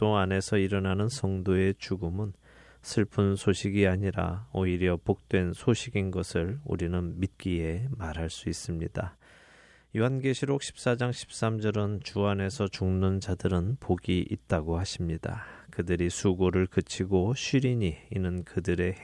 안에서 일어나는 성도의 죽음은 슬픈 소식이 아니라 오히려 복된 소식인 것을 우리는 믿기에 말할 수 있습니다. 요한계시록 14장 13절은 주 안에서 죽는 자들은 복이 있다고 하십니다. 그들이 수고를 그치고 쉬리니 이는 그들의